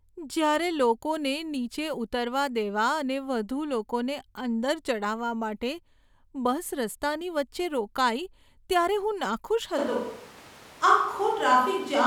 જ્યારે લોકોને નીચે ઉતરવા દેવા અને વધુ લોકોને અંદર ચઢાવવા માટે બસ રસ્તાની વચ્ચે રોકાઈ ત્યારે હું નાખુશ હતો. આખો ટ્રાફિક